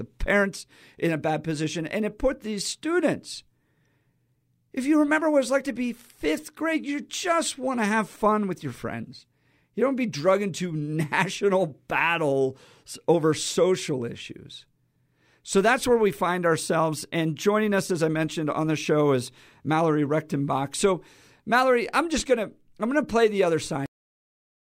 the parents in a bad position, and it put these students if you remember what it's like to be fifth grade, you just want to have fun with your friends. You don't be drug into national battle over social issues. So that's where we find ourselves. And joining us, as I mentioned on the show, is Mallory Rectenbach. So, Mallory, I'm just gonna I'm gonna play the other side